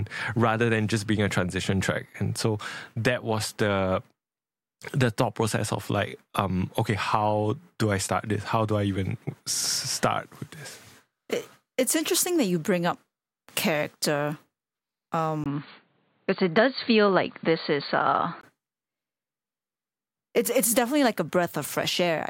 rather than just being a transition track. And so that was the the thought process of like, um, okay, how do I start this? How do I even start with this? It, it's interesting that you bring up character, um, because it does feel like this is uh, it's it's definitely like a breath of fresh air.